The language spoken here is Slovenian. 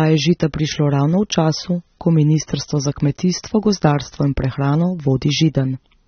Žita prišlo ravno v času, ko ministrstvo za kmetijstvo, gozdarstvo in prehrano vodi Židan.